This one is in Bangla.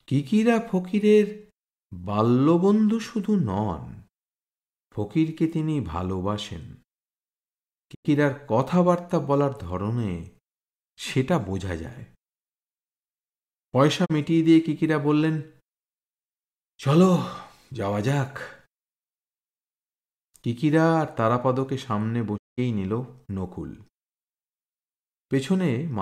কিকিরা ফকিরের বাল্যবন্ধু শুধু নন ফকিরকে তিনি ভালোবাসেন কিকিরার কথাবার্তা বলার ধরনে সেটা বোঝা যায় পয়সা মিটিয়ে দিয়ে কিকিরা বললেন চলো যাওয়া যাক কিকিরা আর তারাপদকে সামনে বসিয়েই নিল নকুল পেছনে